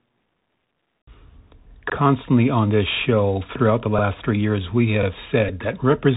Constantly on this show throughout the last three years, we have said that